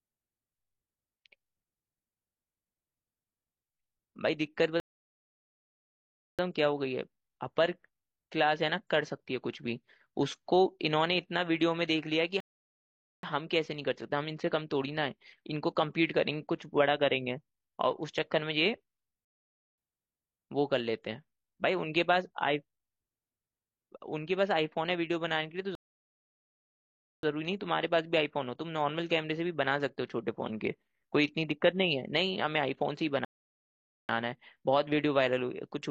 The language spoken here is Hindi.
भाई दिक्कत बताऊँ क्या हो गई है अपर क्लास है ना कर सकती है कुछ भी उसको इन्होंने इतना वीडियो में देख लिया है कि हम कैसे नहीं कर सकते हम इनसे कम थोड़ी ना है इनको कम्पीट करेंगे कुछ बड़ा करेंगे और उस चक्कर में ये वो कर लेते हैं भाई उनके पास उनके पास आईफोन है वीडियो बनाने के लिए तो जरूरी नहीं तुम्हारे पास भी आईफोन हो तुम नॉर्मल कैमरे से भी बना सकते हो छोटे फोन के कोई इतनी दिक्कत नहीं है नहीं हमें आईफोन से ही बनाना है बहुत वीडियो वायरल हुई कुछ